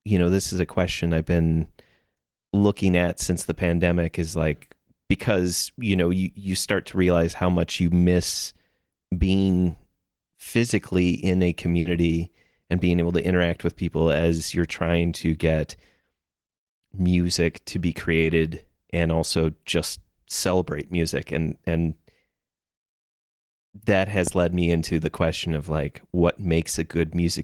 You know, this is a question I've been looking at since the pandemic is like because, you know, you you start to realize how much you miss being physically in a community and being able to interact with people as you're trying to get music to be created and also just celebrate music and and that has led me into the question of like what makes a good music